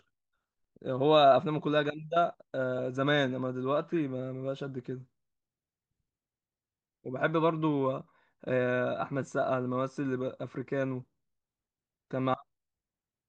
هو افلامه كلها جامده آه زمان اما دلوقتي ما ما بقاش قد كده وبحب برضو آه احمد سقا الممثل اللي بقى افريكانو كان مع